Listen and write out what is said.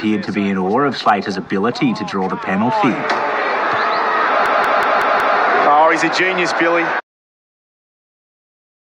appeared to be in awe of Slater's ability to draw the penalty. Oh, he's a genius, Billy.